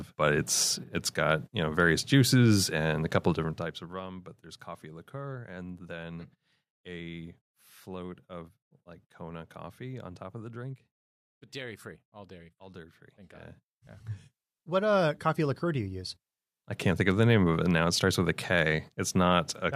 But it's it's got you know various juices and a couple different types of rum. But there's coffee liqueur and then a float of like Kona coffee on top of the drink. But dairy free, all dairy, all dairy free. Thank God. Yeah. Yeah. What uh, coffee liqueur do you use? I can't think of the name of it now. It starts with a K. It's not a